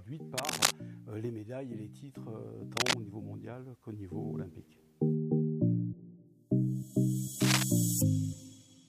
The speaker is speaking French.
traduite par les médailles et les titres tant au niveau mondial qu'au niveau olympique.